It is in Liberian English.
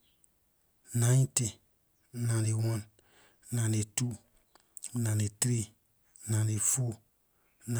ninety, ninety-one, ninety-two, ninety-three, ninety-four,